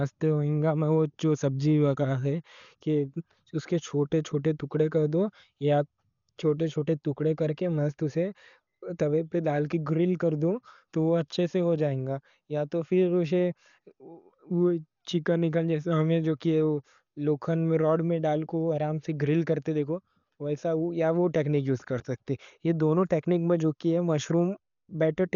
واسطے یہ ہے کہ اس کے چھوٹے چھوٹے ٹکڑے کر دو۔ اسے توّے پہ ڈال کے گرل کر دو تو اچھے سے ہو جائیں گا۔ یا تو پھر اسے لوکھن راڈ میں ڈال کے گرل کر دو، وہ آرام سے گرل کرتے دیکھو۔ وہ ٹیکنک یوز کر سکتے ہیں، دونوں ٹیکنک میں جوکی ہے مشروم بہتر